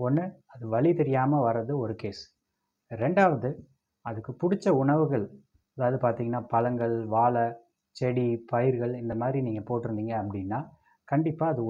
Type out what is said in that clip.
ஒன்று அது வழி தெரியாமல் வர்றது ஒரு கேஸ் ரெண்டாவது அதுக்கு பிடிச்ச உணவுகள் அதாவது பார்த்திங்கன்னா பழங்கள் வாழை செடி பயிர்கள் இந்த மாதிரி நீங்கள் போட்டிருந்தீங்க அப்படின்னா கண்டிப்பாக அது